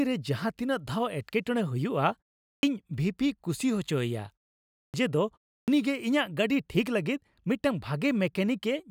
ᱡᱟᱦᱟᱸ ᱛᱤᱱᱟᱹᱜ ᱫᱷᱟᱣ ᱮᱴᱠᱮᱴᱚᱬᱮ ᱦᱩᱭᱩᱜᱼᱟ, ᱤᱧ ᱵᱷᱤ ᱯᱤ ᱠᱩᱥᱤ ᱦᱚᱪᱚᱭᱮᱭᱟ ᱚᱡᱮᱫᱚ ᱩᱱᱤᱜᱮ ᱤᱧᱟᱹᱜ ᱜᱟᱹᱰᱤ ᱴᱷᱤᱠ ᱞᱟᱹᱜᱤᱫ ᱢᱤᱫᱴᱟᱝ ᱵᱷᱟᱜᱮ ᱢᱮᱠᱟᱱᱤᱠᱮ